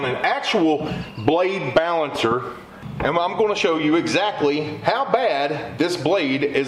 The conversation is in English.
an actual blade balancer and I'm gonna show you exactly how bad this blade is